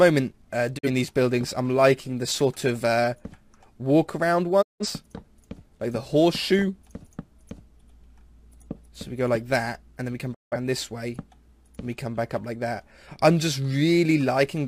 moment, uh, doing these buildings, I'm liking the sort of uh, walk-around ones. Like the horseshoe so we go like that, and then we come around this way, and we come back up like that. I'm just really liking